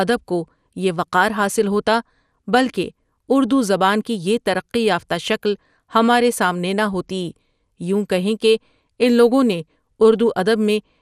ادب کو یہ وقار حاصل ہوتا بل کہ اردو زبان کی یہ ترقی یافتہ شکل ہمارے سامنے نہ ہوتی یوں کہیں کے ان لوگوں نے اردو ادب میں